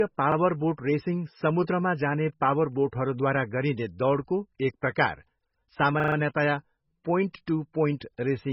powerboat racing समुद्रमा जाने पावरबोटहरूद्वारा गरिने दौडको एक प्रकार, सामान्यतया पोइन्ट टु पोइन्ट रेसिङ